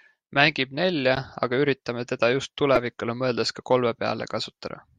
Mängib nelja, aga üritame teda just tulevikule mõeldes ka kolme peal kasutada.